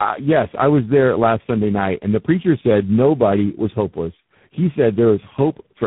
uh, Yes, I was there last Sunday night, and the preacher said nobody was hopeless. He said there was hope for